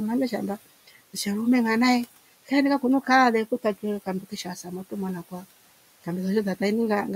sama meshanda isharume mwanae kaevera kunu ka vekuta tuyoka mndukisha sama moto mwanakwa kamelolia laita linga